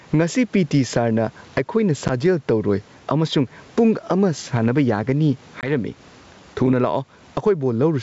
ꯉꯁꯤ ꯄꯤ.ꯇꯤ. ꯁꯔꯅ ꯑꯩꯈꯣꯏꯅ ꯁꯥꯖꯦꯜ ꯇꯧꯔꯣꯏ ꯑꯃꯁꯨꯡ ꯄꯨꯡ ꯱ ꯁꯥꯟꯅꯕ ꯌꯥꯒꯅꯤ ꯍꯥꯏꯔꯝꯃꯦ! ꯊꯨꯅ ꯂꯥꯛꯑꯣ, ꯑꯩꯈꯣꯏ ꯕꯣꯜ ꯂꯧꯔꯨꯁꯦ!